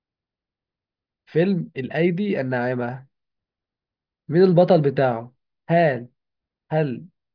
فيلم الأيدي الناعمة مين البطل بتاعه هل هل